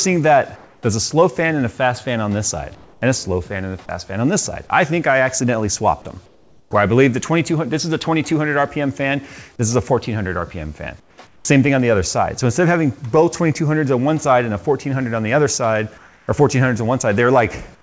that there's a slow fan and a fast fan on this side, and a slow fan and a fast fan on this side. I think I accidentally swapped them, where I believe the 2200, this is a 2200 RPM fan, this is a 1400 RPM fan. Same thing on the other side. So instead of having both 2200s on one side and a 1400 on the other side, or 1400s on one side, they're like